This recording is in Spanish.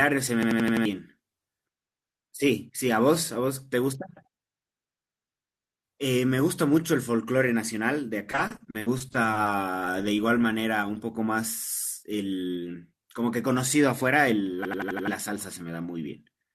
se me bien. Sí, sí, ¿a vos? ¿A vos te gusta? Eh, me gusta mucho el folclore nacional de acá. Me gusta de igual manera un poco más el... Como que conocido afuera, el- la la salsa se me da muy bien.